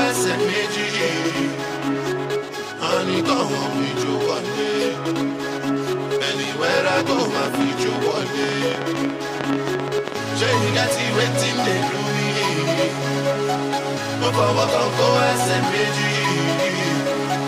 ẹsẹ̀ méjì anìkọ̀hún fi jò wọlé ẹni wẹ́rẹ́ kó máa fi jò wọlé ṣé you get it wetin dey do me mo fọwọ́ kan kó ẹsẹ̀ méjì